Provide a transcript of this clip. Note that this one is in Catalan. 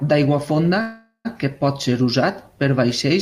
d'aigua fonda que pot ser usat per vaixells